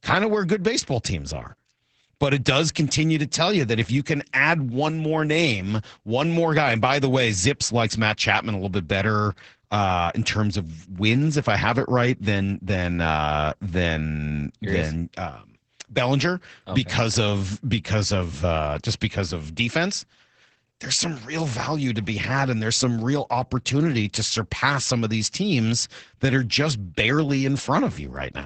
kind of where good baseball teams are. But it does continue to tell you that if you can add one more name, one more guy, and by the way, Zips likes Matt Chapman a little bit better uh, in terms of wins, if I have it right, than than uh, than than um, Bellinger okay. because of because of uh, just because of defense. There's some real value to be had, and there's some real opportunity to surpass some of these teams that are just barely in front of you right now.